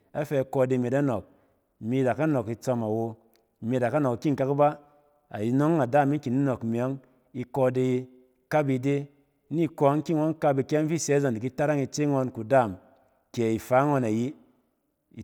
efɛ ikↄɛ de imi da nↄk, imi daka nↄk itsↄm awo imi da ka nↄk ikyinkak ba, ay-nↄng ↄng ada min kin di nↄk imiyↄng. Ikↄ de kapide ni kↄↄng ki ngↄn kap ikyɛng fi sɛ zↄng da ki tarang ice ngↄn kudaam kɛ ifaa ngↄn ayi.